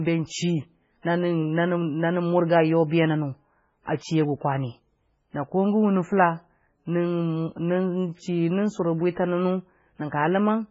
ba chi nanan, nanan nanam monga yobiya naner chiya gu kwani na ko wuna fula nan, nan chi nan sur bwita nan man ka lamang